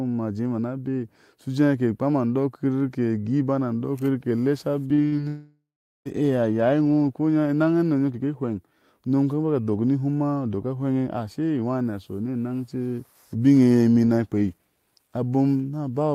shi u je, ma jé ma na beri, ushu ujéke kpam andɔkir kena gui iban aandɔkir ke lesha abin eya, yaa iŋo ko inya enaŋ hano yom keke hweŋ unyoni ka iya na dɔk hum ma adok a hweŋe a ashe i iŋushi ani a shɔni enaŋce, ubiŋ eiye mi ana kpea. abom ni a baa